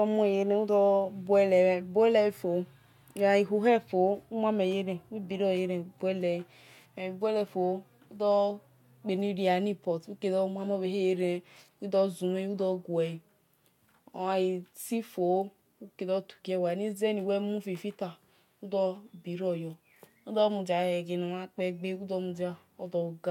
hohe fo. uwi munmen ye-ene uwibiro yo uwi boil ele uwe gha boil ele fo uw- dhe mue-ame obhe- he yenen uwi dho- zumhen yo. uwi dho quehe. ogha ti fo ukie do tu ghi lua, eni- izeni. uwe mu fi filbea udho biroy or ud- do mudia lehe-eghe nomhan kpegbe odo